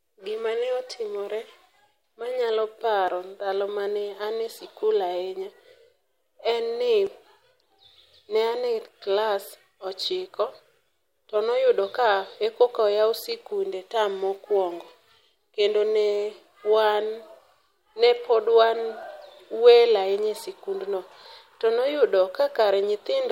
Gimane otimore manyalo paro ndalo ma ne an e sikul ahinya, en ni ne an e klas ochiko to noyudo ka e kokoyaw sikunde tam mokwongo kendo ne pod wan welo ahinya e sikundno to noyudo ka kar nyithindo